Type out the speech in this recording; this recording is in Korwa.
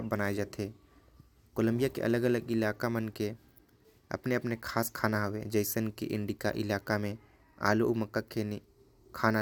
बनाये जाथे। एमन के इंडिका इलाका म मक्का अउ आलू के खाना